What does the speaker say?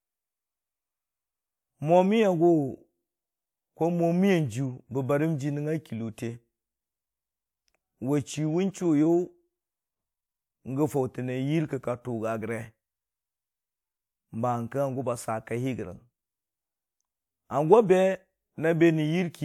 mʊmi a gʊ mʊmi a jiyʊ bə barəm ji nəngnga kəllote wʊ chii wʊn chəwiyʊ ba faʊtəne yiir ki ka tʊga gəri ba ngə kə hangʊ ba swa kai hi gərəng hangʊ be na be rə yiir ki, kə kə dəgga